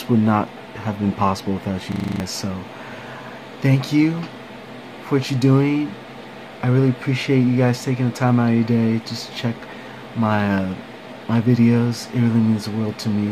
would not have been possible without you guys. So, thank you for what you're doing. I really appreciate you guys taking the time out of your day just to check my uh, my videos. It really means the world to me.